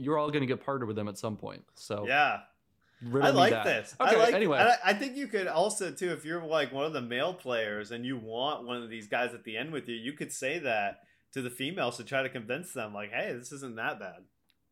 you're all going to get partnered with them at some point. So yeah, I like that. this. Okay, I like, anyway, I, think you could also too, if you're like one of the male players and you want one of these guys at the end with you, you could say that to the females to try to convince them, like, hey, this isn't that bad.